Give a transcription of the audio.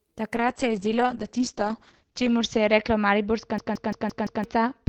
Takrat se je zdelo, da tisto, čemur se je reklo mariborska pravljica,